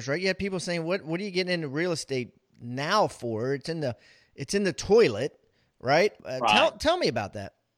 right? You had people saying, What what are you getting into real estate now for? It's in the it's in the toilet, right? Uh, right. Tell tell me about that.